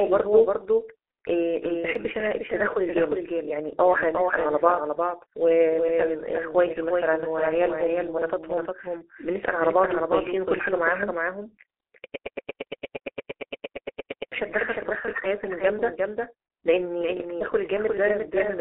اللي هو برضه إيه، ما بحبش انا التدخل الجامد يعني اه احنا بنسأل على بعض ومثلا اخواتي مثلا وعيالهم ومراتاتهم بنسأل على بعض وكويسين وكل حاجة معاهم بحبش اتدخل في تفاصيل حياتهم الجامدة لان التدخل الجامد ده بيعمل